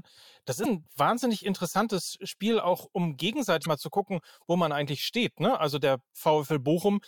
Das ein wahnsinnig interessantes Spiel, auch um gegenseitig mal zu gucken, wo man eigentlich steht. Ne? Also der VfL Bochum